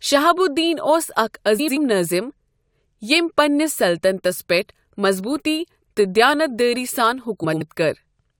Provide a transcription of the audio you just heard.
شِہاب الدین اوس اکھ عٔظیٖم نٲظِم ییٚمۍ پنٛنِس سلطنتس پیٚٹھ مضبوٗطی تہٕ دیانت دٲری سان حُکوٗمت کٔر۔